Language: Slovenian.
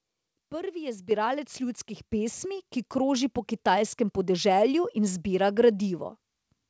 Prvi je zbiralec ljudskih pesmi, ki kroži po kitajskem podeželju in zbira gradivo.